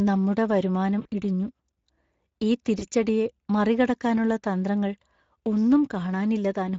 നമ്മുടെ വരുമാനം ഇടിഞ്ഞു! ഈ തിരിച്ചടിയെ മറികടക്കാനുള്ള തന്ത്രങ്ങൾ ഒന്നും കാണാനില്ലതാനും.